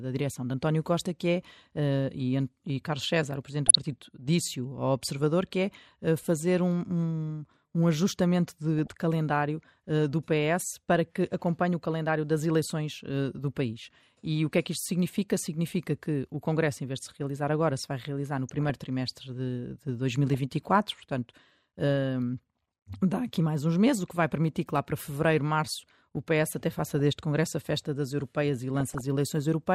da direção de António Costa, que é, uh, e, e, Carlos César, o presidente do partido, disse-o ao observador, que é fazer um, um um ajustamento de, de calendário uh, do PS para que acompanhe o calendário das eleições uh, do país. E o que é que isto significa? Significa que o Congresso, em vez de se realizar agora, se vai realizar no primeiro trimestre de, de 2024, portanto, uh, dá aqui mais uns meses, o que vai permitir que lá para fevereiro, março, o PS até faça deste Congresso a festa das europeias e lança as eleições europeias.